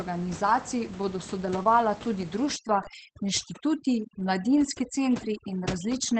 organizacij bodo sodelovala tudi društva, inštituti, mladinski centri in različne